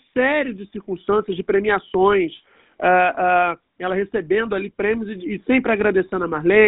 série de circunstâncias, de premiações. Uh, uh, ela recebendo ali prêmios e, e sempre agradecendo a Marlene,